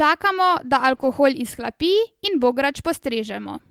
Počakamo, da alkohol izhlapi in bograč postrežemo.